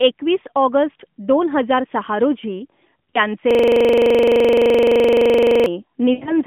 एकवीस ऑगस्ट दोन हजार सहा रोजी त्यांचे निधन